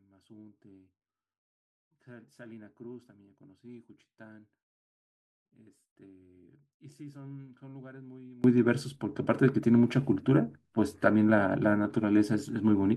Mazunte, Sal- Salina Cruz también ya conocí, Juchitán. Este, y sí, son, son lugares muy, muy diversos porque aparte de que tiene mucha cultura, pues también la, la naturaleza es, es muy bonita.